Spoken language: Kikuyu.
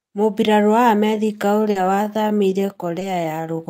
Mũbirarũ wa Amerika ũrĩa wathamĩire Korea ya rũgongo